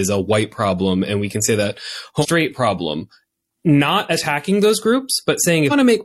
a white problem, and we can say that straight problem not attacking those groups, but saying want to make